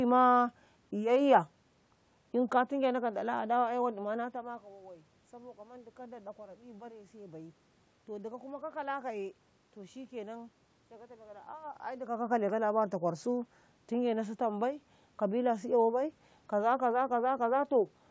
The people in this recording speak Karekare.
ƃbima in ka tingenau ka ndala makalama wadima na tamaka wawai saboka ɗakwara ƃi ma barese bai to dikau kuma ka kalakaye ka tame da kakale kau tingensu tambai su "yawabai ka